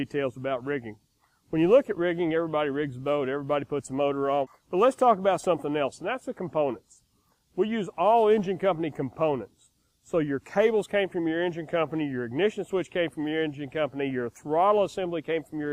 details about rigging. When you look at rigging, everybody rigs a boat, everybody puts a motor on. But let's talk about something else, and that's the components. We use all engine company components. So your cables came from your engine company, your ignition switch came from your engine company, your throttle assembly came from your